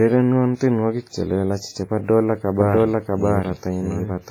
urerenwon tienwogik chelelach chebo dola kabari yeipat inoni